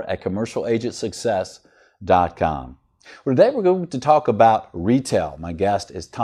at commercialagentsuccess.com. Well, today we're going to talk about retail. My guest is